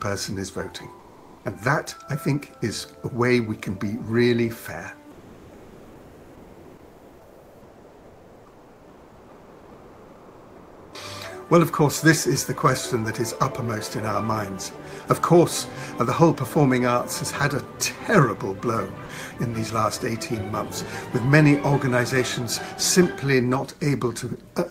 person is voting. And that, I think, is a way we can be really fair. Well, of course, this is the question that is uppermost in our minds. Of course, uh, the whole performing arts has had a terrible blow in these last 18 months, with many organisations simply not able to uh,